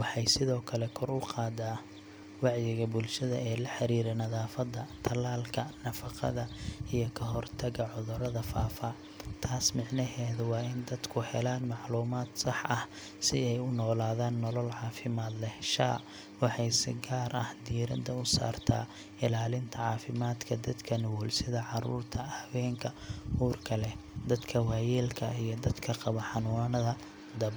Waxay sidoo kale kor u qaadaa wacyiga bulshada ee la xiriira nadaafadda, tallaalka, nafaqada, iyo ka hortagga cudurrada faafa. Taas micnaheedu waa in dadku helaan macluumaad sax ah si ay u noolaadaan nolol caafimaad leh. SHA waxay si gaar ah diiradda u saartaa ilaalinta caafimaadka dadka nugul sida carruurta, haweenka uurka leh, dadka waayeelka ah, iyo dadka qaba xanuunada daba